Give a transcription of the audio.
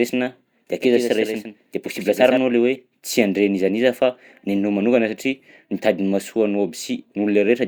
raisina de akaiza sy raisina de possibla tsara ianao le hoe tsy handray an'iza n'iza fa ninao manokana satria mitady ny mahasoa anao aby si, ny olona rehetra